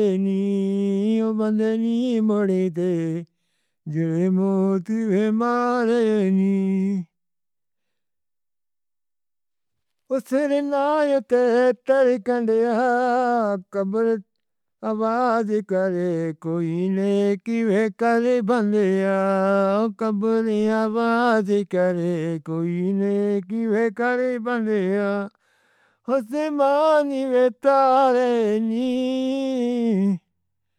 نیں بندے نہیں مر دے جڑے۔ موت مارے نی۔ او سَرنایا تیر کر کنڈیاں۔ قبر آواز کرے کوئی نے کیویں کر بنھیا۔ قبر آواز کرے کوئی نے کیویں کر بنھیا۔ ہو سمان او تارے نیں۔